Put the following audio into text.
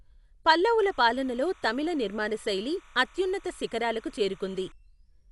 పల్లవుల పాలనలో తమిళ నిర్మాణశైలి అత్యున్నత శిఖరాలకు చేరుకుంది.